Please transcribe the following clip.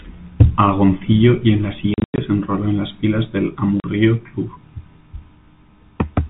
Agoncillo y en la siguiente se enroló en las filas del Amurrio Club.